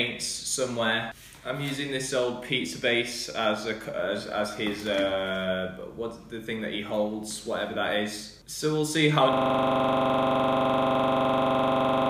paints somewhere. I'm using this old pizza base as a, as, as his uh, what's the thing that he holds, whatever that is. So we'll see how probably